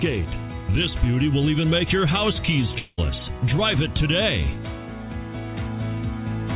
This beauty will even make your house keys jealous. Drive it today.